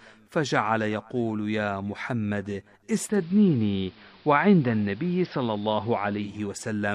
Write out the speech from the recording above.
فجعل يقول يا محمد استدنيني وعند النبي صلى الله عليه وسلم